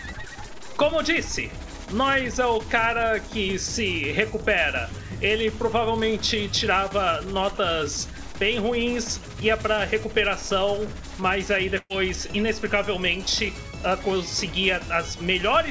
como eu disse, nós é o cara que se recupera. Ele provavelmente tirava notas bem ruins, ia para recuperação, mas aí depois, inexplicavelmente, uh, conseguia as melhores